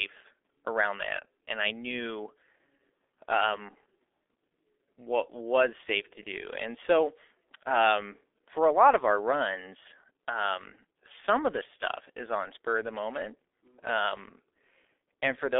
safe around that. And I knew um, what was safe to do. And so um, for a lot of our runs, um, some of the stuff is on spur of the moment um, and for